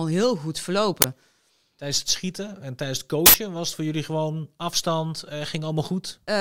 heel goed verlopen tijdens het schieten en tijdens het coachen? Was het voor jullie gewoon afstand? Eh, ging allemaal goed? Eh,